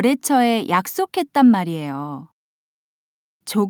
거래처에 약속했단 말이에요.